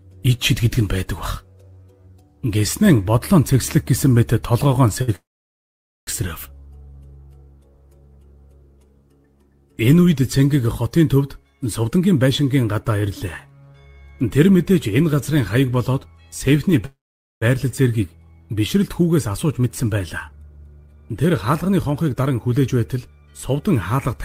ид чид гэдэг нь байдаг бах. Гэснэн бодлон цэгслэг гэсэн мэт толгоогоо сэгсрэв Энэ үед цэнгэг хотын төвд Сувдангийн байшингийн гадаа ирлээ. Тэр мэдээж энэ газрын хаяг болоод Сэвхний байрлал зэргийг бишрэлт хүүгээс асууж мэдсэн байлаа. Тэр хаалганы хонхыг даран хүлээж байтал Сувдан хаалга